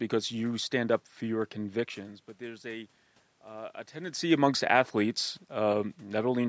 because you stand up for your convictions, but there's a uh, a tendency amongst athletes, um, not only in